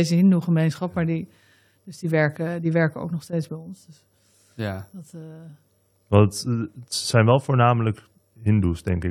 deze hindoe-gemeenschap. Maar die, dus die werken, die werken ook nog steeds bij ons. Dus ja. Dat, eh, het zijn wel voornamelijk hindoes, denk ik,